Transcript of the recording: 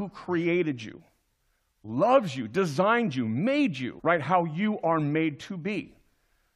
created you, loves you, designed you, made you, right? How you are made to be.